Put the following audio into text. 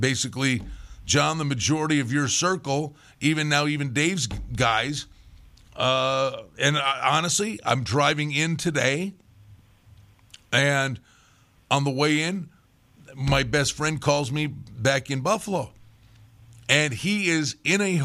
basically, John, the majority of your circle, even now, even Dave's guys, uh, and I, uh, honestly, I'm driving in today, and on the way in, my best friend calls me back in Buffalo. And he is in a